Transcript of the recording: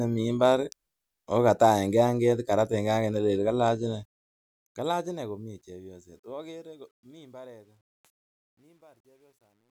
ne mi imbar, ago kalach komie. Mi imbar